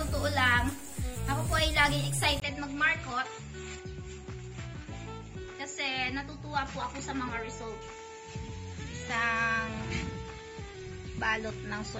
totoo lang, ako po ay laging excited mag magmarkot kasi natutuwa po ako sa mga result. Isang balot ng